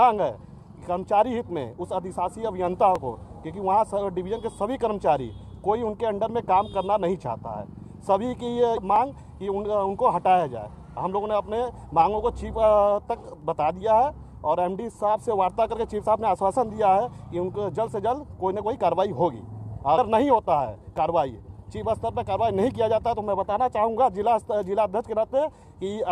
मांग है कर्मचारी हित में उस अधिशासी अभियंता को क्योंकि वहाँ डिवीज़न के सभी कर्मचारी कोई उनके अंडर में काम करना नहीं चाहता है सभी की मांग कि उन, उनको हटाया जाए हम लोगों ने अपने मांगों को चीफ तक बता दिया है और एम साहब से वार्ता करके चीफ साहब ने आश्वासन दिया है कि उनको जल्द से जल्द कोई ना कोई कार्रवाई होगी अगर नहीं होता है कार्रवाई चीफ स्तर पर कार्रवाई नहीं किया जाता है तो मैं बताना चाहूँगा जिला जिला अध्यक्ष के नाते कि